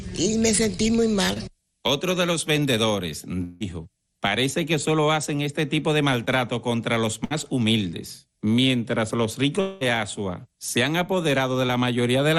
y me sentí muy mal. Otro de los vendedores dijo, parece que solo hacen este tipo de maltrato contra los más humildes, mientras los ricos de Asua se han apoderado de la mayoría de